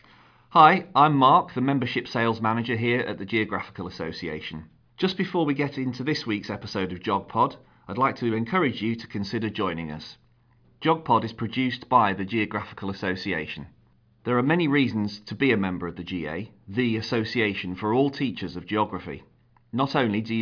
Hi, I'm Mark, the Membership Sales Manager here at the Geographical Association. Just before we get into this week's episode of GeogPod, I'd like to encourage you to consider joining us. GeogPod is produced by the Geographical Association. There are many reasons to be a member of the GA, the association for all teachers of geography. Not only do you